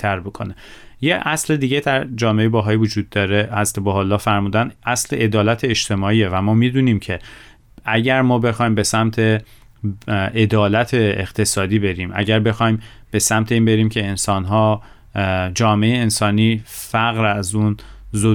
بکنه یه اصل دیگه در جامعه باهایی وجود داره اصل الله فرمودن اصل عدالت اجتماعیه و ما میدونیم که اگر ما بخوایم به سمت عدالت اقتصادی بریم اگر بخوایم به سمت این بریم که انسانها جامعه انسانی فقر از اون